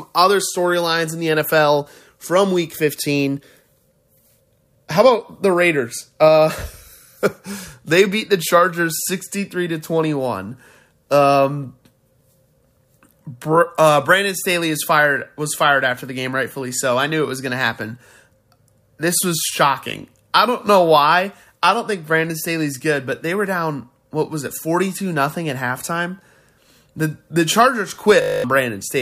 other storylines in the NFL from week 15. How about the Raiders? Uh, they beat the Chargers 63 to 21. Um, uh, Brandon Staley is fired was fired after the game, rightfully so. I knew it was going to happen. This was shocking. I don't know why. I don't think Brandon Staley's good, but they were down. What was it, forty two nothing at halftime? the the Chargers quit Brandon